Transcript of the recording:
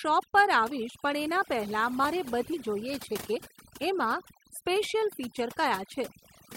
shop પર આવીશ પણ એના પહેલાંં મારે બધી જોઈએ છે કે એમાં સ્પેસીઅલ ફીચર ક્યાં છે